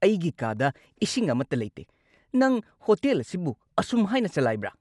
ꯑꯩꯒꯤ ꯀꯥꯗ ꯏꯁꯤꯡ ꯑꯃꯠꯇ ꯂꯩꯇꯦ! ꯅꯪ ꯍꯣꯇꯦꯜ ꯑꯁꯤꯕꯨ ꯑꯁꯨꯝ ꯍꯥꯏꯅ ꯆꯂꯥꯢꯕ꯭ꯔ?